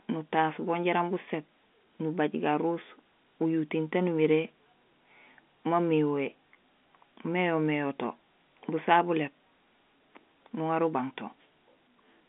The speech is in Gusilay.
nutaas bo jaraam boséét, nubay garuus uyu tiin taan umiré maméwoyé, méwoméwo to, basaha buléét to, nuŋaar bubang to,